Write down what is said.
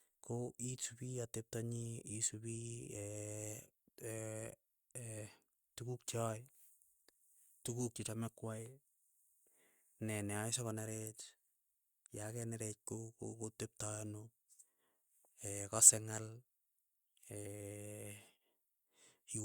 koo isupii atepto nyii isupii ee tuguk cheaei tuguk chechame kwae, ne neae sikonerech, yakenerech ko ko tepto anoo. kase nga'al